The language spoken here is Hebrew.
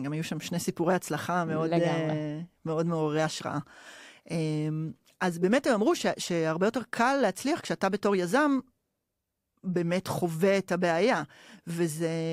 גם היו שם שני סיפורי הצלחה מאוד, uh, מאוד מעוררי השראה. Um, אז באמת הם אמרו ש, שהרבה יותר קל להצליח כשאתה בתור יזם באמת חווה את הבעיה. וזה,